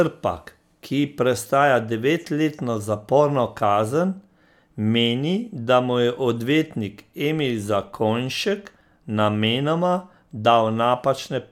Srpak, ki prestaja devetletno zaporno kazen, meni, da mu je odvetnik Emil Zakonjšek namenoma dal napačne